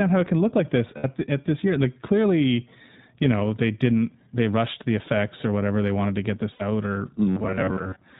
how it can look like this at the, at this year. Like clearly, you know, they didn't they rushed the effects or whatever they wanted to get this out or mm. whatever.